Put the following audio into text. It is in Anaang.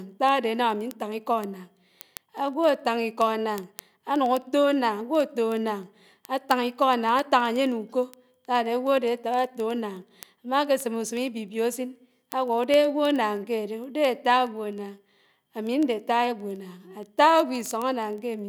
ñták ádé ánám ámi ñtáñ ikó ánáán. Ágwó átáná ikó ánáán̄. ánúñ átó ánááñ, ágwó átó ánááñ, átáñ ikò ánáán, átán ányé nú úkó, sádé ágwódé àfó ánáàñ. Ámákésém úsém ibibió ásin, ágwó údéhé ágwó ánááñ kéde, údéhé áttá ágwó ánááñ, àmi ñde áttáá ágwó ánááñ, áttáá ágwó isóñ ánááñ ké ami